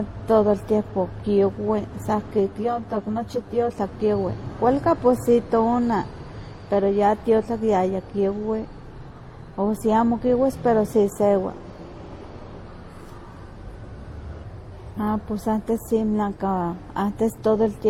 todo el tiempo kiuwi san kikiowtok nochi tiotlak kiuwi, kualka pues si tona, pero ya tiotlak yaya kiuwi, o si amo kiuwis pero si sewa, a pues antes si melahka antes todo el